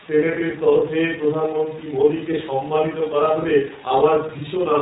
সেনেটের তরফে প্রধানমন্ত্রী মোদীকে সম্মানিত করা হলে আমার ভীষণ